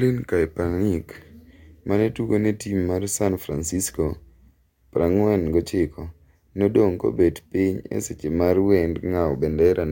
Colin Kaepernick, mane tugo ne tim mar San Fransisco, 49, nodong' kobet piny e seche mar wend ng'awo bendera